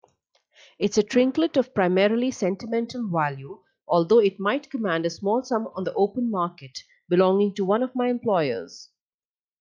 It's a trinket of primarily sentimental value, although it might command a small sum on the open market, belonging to one of my employers.